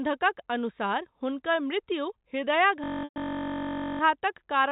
प्रबन्धकक अनुसार हुनकर मृत्यु हृदयघातक